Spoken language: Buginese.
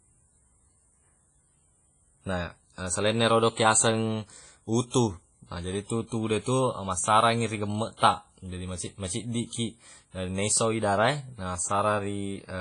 na selainna ero engka riyaseng utu na jadi yetu utu e tu massarangngi ri gemmeq taq jadi maciddiq kiq na naisoi darae na massarang ri